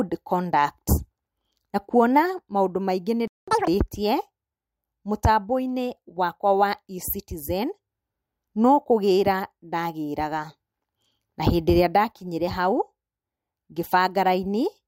conduct na kuona maũndũ maingĩ nĩndaihũrĩtie mũtambo-inĩ wakwa wa e-citizen no kũgĩra ndagĩraga. Na hĩndĩ ĩrĩa ndakinyire hau ngĩbanga raini